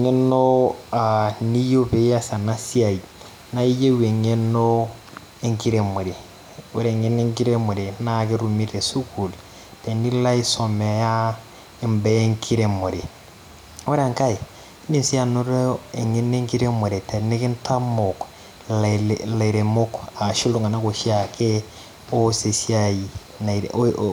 eng'eno aa niyieu pee ias ena siai naa iyieu eng'eno enkiremore ore eng'eno enkiremore naa etumi tesukuul tenilo aisumia imbaa enkiremore, ore enkae naa iindim sii anoto eng'eno enkiremore tenikintamok ilairemok iltung'anak oshiake oos esiai